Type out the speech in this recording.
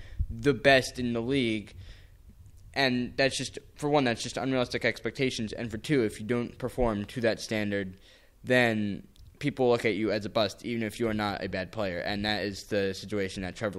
the best in the league. And that's just, for one, that's just unrealistic expectations. And for two, if you don't perform to that standard, then people look at you as a bust, even if you are not a bad player. And that is the situation that Trevor